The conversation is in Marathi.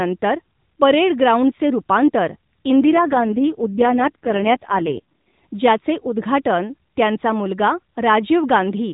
परेड ग्राउंडचे रुपांतर इंदिरा गांधी उद्यानात करण्यात आले, ज्याचे उद्घाटन त्यांचा मुलगा राजीव गांधी